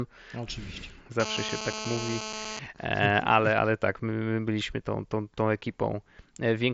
Oczywiście. Zawsze się tak mówi, e, ale, ale tak, my, my byliśmy tą, tą, tą ekipą e,